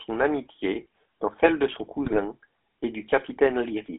son amitié, dans celle de son cousin, et du capitaine